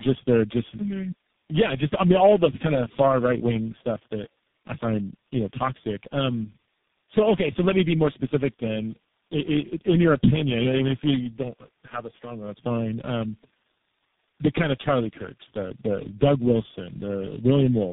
just they're just mm-hmm. yeah, just I mean all the kind of far right wing stuff that I find you know toxic. Um, so okay, so let me be more specific then in your opinion, if you don't have a strong one, that's fine. Um, the kind of Charlie Kirks, the the Doug Wilson, the William